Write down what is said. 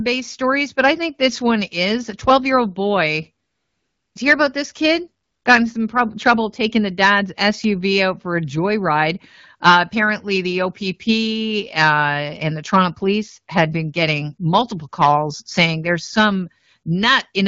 based stories, but I think this one is a 12 year old boy. Did you hear about this kid? Got in some trouble taking the dad's SUV out for a joyride. Uh, apparently, the OPP uh, and the Toronto police had been getting multiple calls saying there's some nut in